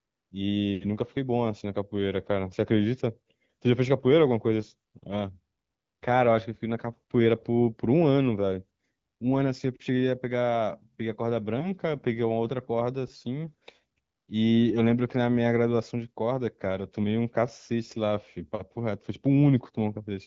E nunca fiquei bom, assim, na capoeira, cara. Você acredita? Você já fez capoeira, alguma coisa assim? Ah. Cara, eu acho que eu fiquei na capoeira por, por um ano, velho. Um ano assim eu cheguei a pegar, peguei a corda branca, eu peguei uma outra corda assim. E eu lembro que na minha graduação de corda, cara, eu tomei um cacete lá, fi, papo reto. Foi tipo o único que tomou um cacete.